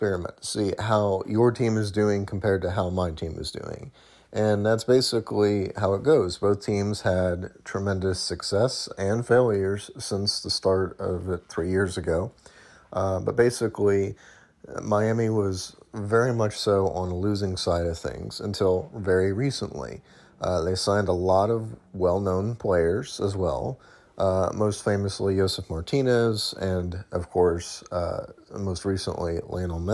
experiment. See how your team is doing compared to how my team is doing. And that's basically how it goes. Both teams had tremendous success and failures since the start of it three years ago. Uh, but basically, Miami was very much so on the losing side of things until very recently. Uh, they signed a lot of well known players as well. Uh, most famously, Josef Martinez, and of course, uh, most recently, Lionel